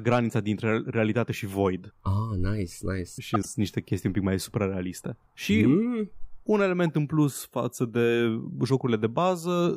granița dintre realitate și void. Ah, nice, nice. Și sunt niște chestii un pic mai suprarealiste. Și mm. un element în plus față de jocurile de bază